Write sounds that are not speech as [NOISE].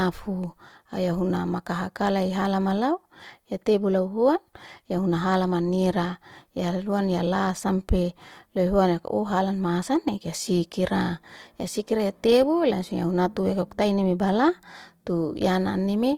malafu, haiyohuna makahaka lai hala malaw yatebu lau huan ya huna halamanira. Ya huluan ya la sampe loihuan yaku halanmasan nekesikira. [NOISE] ya sikira ya tebu, langsung yahunatue yaktutaini mibala tu yanan anime